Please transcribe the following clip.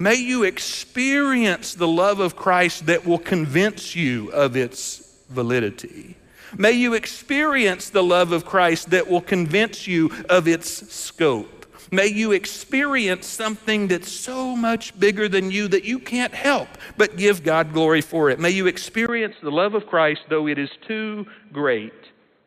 May you experience the love of Christ that will convince you of its validity. May you experience the love of Christ that will convince you of its scope. May you experience something that's so much bigger than you that you can't help but give God glory for it. May you experience the love of Christ, though it is too great